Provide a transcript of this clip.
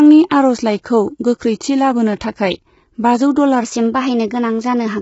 आर'जलाइखौ गौख्रैथि लाबोनो थाखाय बाजौ डलारसिम बाहायनो गोनां जानो